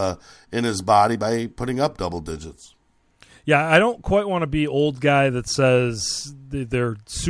uh, in his body by putting up double digits. Yeah, I don't quite want to be old guy that says they're